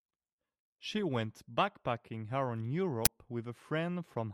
She went backpacking around Europe with a friend from